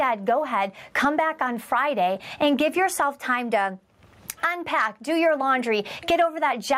go ahead, come back on Friday, and give yourself time to Unpack, do your laundry, get over that jet